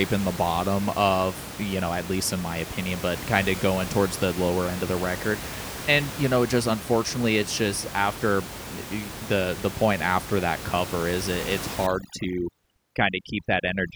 the bottom of, you know, at least in my opinion, but kind of going towards the lower end of the record. And you know, just unfortunately, it's just after the the point after that cover is it, it's hard to kind of keep that energy